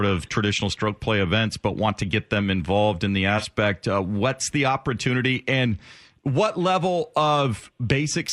of traditional stroke play events, but want to get them involved in the aspect. Uh, what's the opportunity and what level of basic